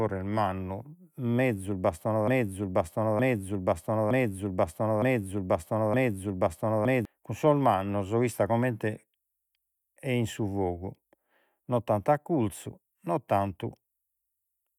coro est mannu, mezus bastonadas Cun sos mannos ista comente su fogu non tantu accurzu, non tantu